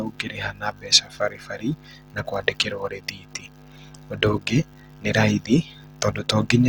ũngĩrĩha na mbeca baribari na kwandĩkĩrwo rĩthiti. Ũndũ ũngĩ nĩ raithi tondũ tonginyagia